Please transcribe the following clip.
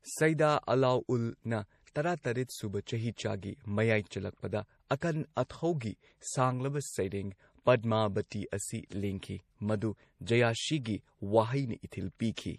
ꯁꯩꯗꯥ ꯑꯥꯂꯥꯎꯜꯅ ꯇꯔꯥ ꯇꯔꯦꯠꯁꯨꯕ ꯆꯍꯤꯆꯥꯒꯤ ꯃꯌꯥꯏ ꯆꯜꯂꯛꯄꯗ ꯑꯀꯟ ꯑꯊꯧꯒꯤ ꯁꯥꯡꯂꯕ ꯁꯩꯔꯦꯡ ꯄꯗꯃꯥꯕꯇꯤ ꯑꯁꯤ ꯂꯦꯡꯈꯤ ꯃꯗꯨ ꯖꯌꯥꯁꯤꯒꯤ ꯋꯥꯍꯩꯅ ꯏꯊꯤꯜ ꯄꯤꯈꯤ꯫